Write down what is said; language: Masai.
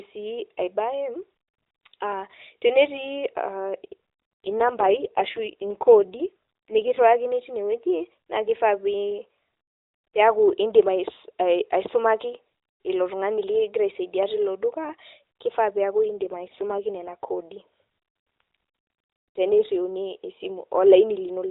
sii enkae ekiriwakiii kodiii niaku idim aisumaki ilo tungani tee niriuni ilo aini lino lee